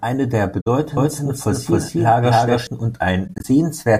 eine der bedeutendsten Fossillagerstätten und ein sehenswertes